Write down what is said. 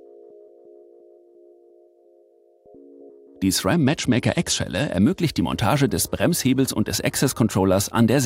Die SRAM Matchmaker X-Schelle ermöglicht die Montage des Bremshebels und des Access Controllers an